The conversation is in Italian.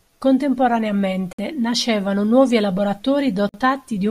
Contemporaneamente nascevano nuovi elaboratori dotati di un